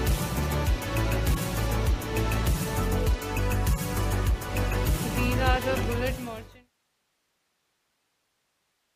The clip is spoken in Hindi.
as a bullet merchandiser.